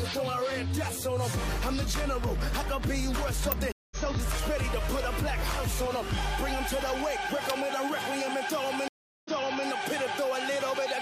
throwing red dots on them. I'm the general, I could be worth something. soldiers is ready to put a black house on them. Bring them to the wake, break them with a requiem and throw them in the pit and throw a little bit of